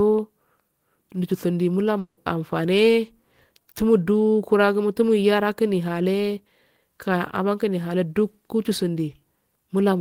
ndu chusandu mulamo afanee tumodu iwmugura tunudara gumo halu ka abankine halu dokku chasunji rulamo